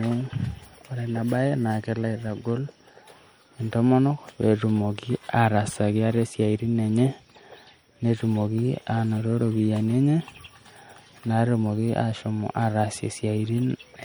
ore ena baye naake elo aitagol intomonok pee etumoki ataasaki ote isiatin enye netumoki anoto iropiai enye naatumoki ashom ataasie isiaitin